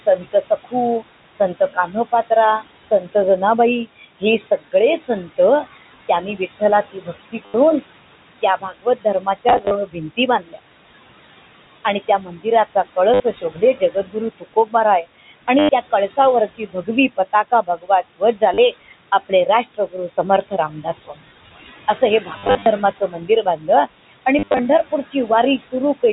संत सखू संत कान्होपात्रा संत जनाबाई हे सगळे संत त्यांनी विठ्ठलाची भक्ती करून त्या भागवत धर्माच्या जणू भिंती बांधल्या आणि त्या मंदिराचा कळस शोभले जगद्गुरू तुकोबाराय आणि त्या कळसावरची भगवी पताका भगवा ध्वज झाले आपले राष्ट्रगुरू समर्थ रामदास स्वामी असं हे भागवत धर्माचं मंदिर बांधलं आणि पंढरपूरची वारी सुरू